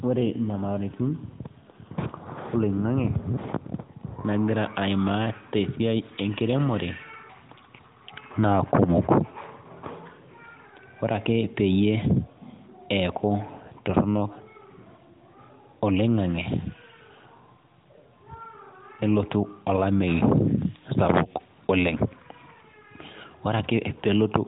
Ore nyamalitin oloingangi nagira aimaa tesiai enkiremore na kumok ore ake peaku toronok olameyu nelotu olameyu toronok oleng ore akepelotu